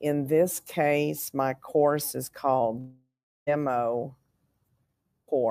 In this case, my course is called demo